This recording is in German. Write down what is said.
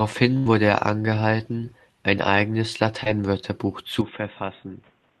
Daraufhin wurde er angehalten, ein eigenes Latein-Wörterbuch zu verfassen.